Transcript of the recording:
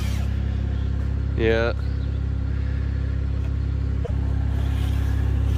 Yeah.